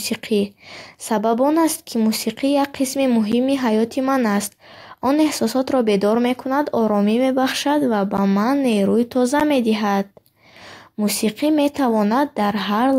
мусиқӣ. Сабаб он аст, ки мусиқӣ як қисми муҳими ҳаёти ман аст — он эҳсосотро бедор мекунад, оромӣ мебахшад ва ба ман нерӯи тоза медиҳад. Мусиқӣ метавонад дар ҳар